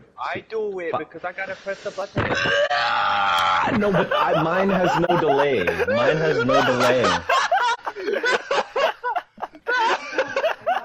I do it five. because I gotta press the button. Ah, no, but I, mine has no delay. Mine has no delay.